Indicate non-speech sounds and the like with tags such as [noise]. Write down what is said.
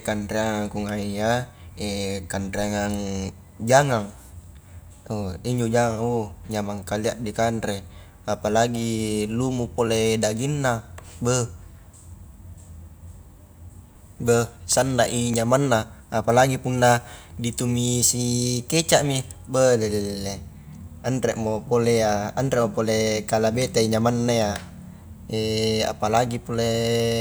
kanreangang ku ngai iya [hesitation] kanrangan jangang injo janganga [hesitation] nyamang kalea dikanre apalagi lumu pole dagingna beh beh sanna i nyamanna apalagi punna ditumisi kecapmi beh elelelele anremo pole iya anremo pole kala betai nyamnna iya [hesitation] apalagi pole